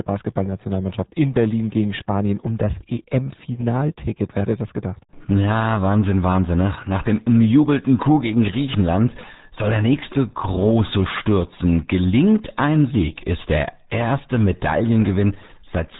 Basketballnationalmannschaft in Berlin gegen Spanien um das EM-Finalticket. Wer hätte das gedacht? Ja, Wahnsinn, Wahnsinn. Ne? Nach dem umjubelten Coup gegen Griechenland soll der nächste große stürzen. Gelingt ein Sieg, ist der erste Medaillengewinn seit